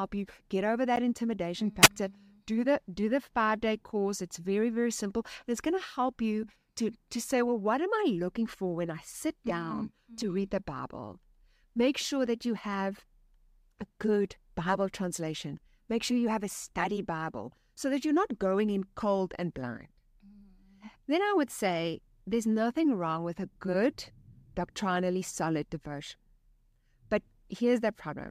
help you get over that intimidation factor. Do the do the five day course. It's very very simple. It's going to help you to to say, well, what am I looking for when I sit mm-hmm. down mm-hmm. to read the Bible? Make sure that you have a good Bible translation. Make sure you have a study Bible so that you're not going in cold and blind. Mm-hmm. Then I would say there's nothing wrong with a good, doctrinally solid devotion here's the problem